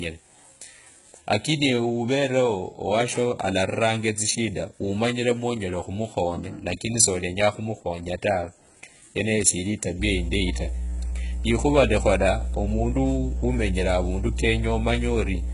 akini ewe uveleo owasho arariranga etsishida umanyire mwonyele okhumukhonya lakini solenyanga khumukhonya tawe, yeneyo siyili etabiya indayi ta likhuva likhola omundu umenyire avandu kenye omanye ori